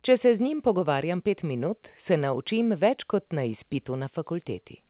Če se z njim pogovarjam pet minut, se naučim več kot na izpitu na fakulteti.